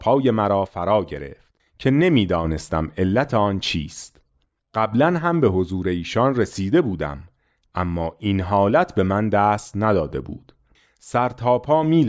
مرا فرا گرفت که نمیدانستم علت آن چیست قبلا هم به حضور ایشان رسیده بودم اما این حالت به من دست نداده بود سر تا پا می